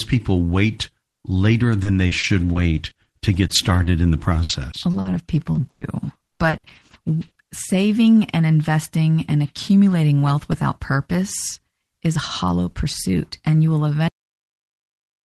people wait later than they should wait to get started in the process. A lot of people do. But saving and investing and accumulating wealth without purpose is a hollow pursuit. And you will eventually